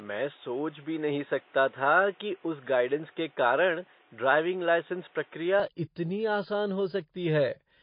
मैं सोच भी नहीं सकता था कि उस गाइडेंस के कारण ड्राइविंग लाइसेंस प्रक्रिया इतनी आसान हो सकती है।